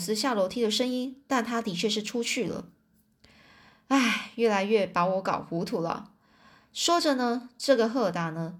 斯下楼梯的声音，但他的确是出去了。哎，越来越把我搞糊涂了。说着呢，这个赫达呢，